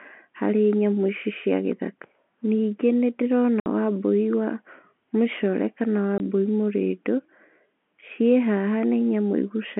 harĩ nyamũ ici cia gĩthaka. Ningĩ nĩ ndĩrona wambũi wa mĩcore kana wambũi mũrĩndũ, ciĩ haha, nĩ nyamũ